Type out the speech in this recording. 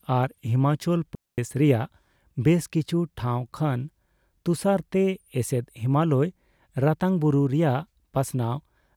ᱟᱨ ᱦᱤᱢᱟᱪᱚᱞ ᱯᱨᱚᱫᱮᱥ ᱨᱮᱭᱟᱜ ᱵᱮᱥ ᱠᱤᱪᱷᱩ ᱴᱷᱟᱣ ᱠᱷᱚᱱ ᱛᱩᱥᱟᱨ ᱛᱮ ᱮᱥᱮᱫ ᱦᱤᱢᱟᱞᱚᱭ ᱨᱟᱛᱟᱝᱵᱩᱨᱩ ᱨᱮᱭᱟᱜ ᱯᱟᱥᱱᱟᱣ